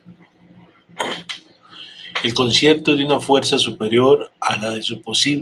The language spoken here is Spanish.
El concierto es de una fuerza superior a la de su posible